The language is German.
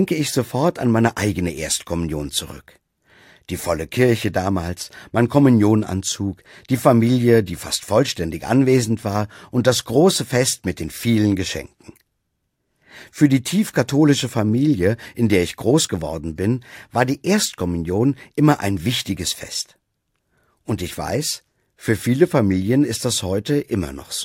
denke ich sofort an meine eigene Erstkommunion zurück. Die volle Kirche damals, mein Kommunionanzug, die Familie, die fast vollständig anwesend war, und das große Fest mit den vielen Geschenken. Für die tief katholische Familie, in der ich groß geworden bin, war die Erstkommunion immer ein wichtiges Fest. Und ich weiß, für viele Familien ist das heute immer noch